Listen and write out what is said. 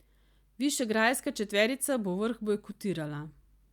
Višegrajska četverica bo vrh bojkotirala.